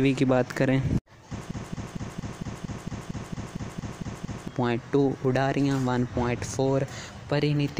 TV की बात करें 1.2 उडारियाँ 1.4 परिणीति